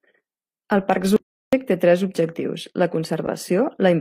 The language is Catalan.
El Parc Zoològic té tres objectius: la conservació, la